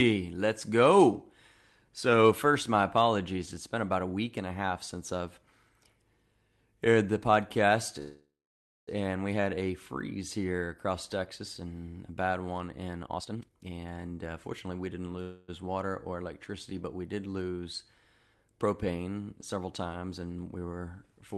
Let's go. So, first, my apologies. It's been about a week and a half since I've aired the podcast, and we had a freeze here across Texas and a bad one in Austin. And uh, fortunately, we didn't lose water or electricity, but we did lose propane several times, and we were